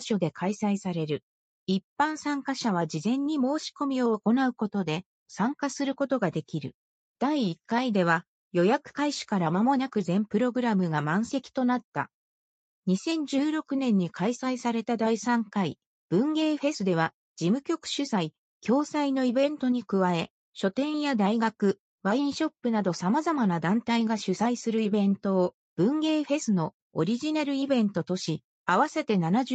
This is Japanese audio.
所で開催される。一般参加者は事前に申し込みを行うことで参加することができる。第1回では予約開始から間もなく全プログラムが満席となった。2016年に開催された第3回文芸フェスでは事務局主催、共催のイベントに加え、書店や大学、ワインショップなど様々な団体が主催するイベントを文芸フェスのオリジナルイベントとし、合わせて70